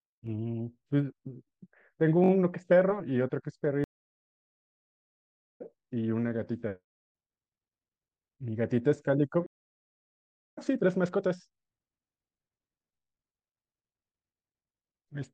Mm, pues, tengo uno que es perro y otro que es perri, y una gatita. Mi gatita es cálico. sí, tres mascotas. Este,